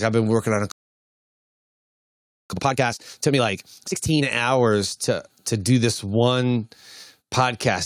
I've been working on a couple podcasts. Took me like 16 hours to to do this one podcast